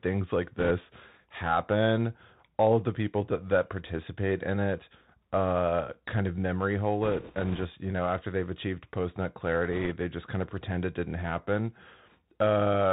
things like this happen, all of the people that, that participate in it uh, kind of memory hole it and just, you know, after they've achieved post nut clarity, they just kind of pretend it didn't happen. Uh,